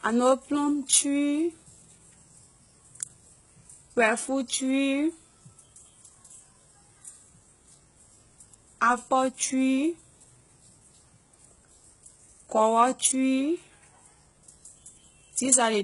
I know plum tree breadfruit tree apple tree gorwor tree these are ley